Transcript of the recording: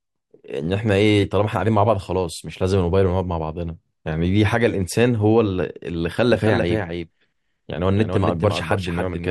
ان احنا ايه طالما احنا قاعدين مع بعض خلاص مش لازم الموبايل ونقعد مع بعضنا يعني دي حاجه الانسان هو اللي اللي خلى فيها عيب يعني هو النت ما اجبرش حد انه يعمل كده